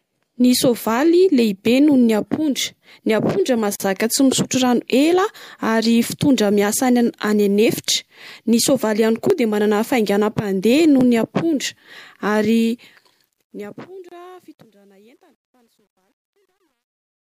Ny soavaly i, lehibe noho ny ampondra. Ny ampondra mahazaka tsy misotro rano ela ary fitondra miasa any an- any an'efitra. Ny sovaly ihany koa dia manana hafagainam-pandeha noho ny ampondra. Ary ny ampondra fitondrana entana fa ny soavaly fitondra miady!